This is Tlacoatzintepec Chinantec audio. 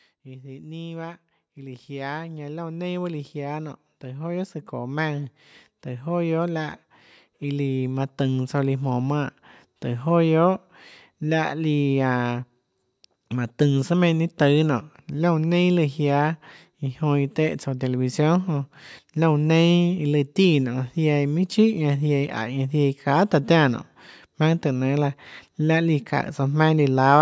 iã zihå ninâ bahâ jiáâ ñanã liónã nienâ bahâ iâ lùã jiánâ nonê tùhå joà guiohà søã çoå maùnã tùhå joà guiohà láhã iå lùã manã tønå tsouã iâ jmonå manè tùhå joà guiohà láhã líã aå mánhå tønå sùà meinhâ ninâ tùâ nonê liónã neinâ lùã jiáâ iã jonã iã tùhã tsouã television jonã liónã neinâ iã lùã tíã nonê ziaã iã minhà chíhàñan ziaã iã aíhå ñanã ziaã iã çahà taã tiánã nonê jmaønâ tùhå nénâ laã láhã líã çaùhå tsouã jmaønâ líã láâ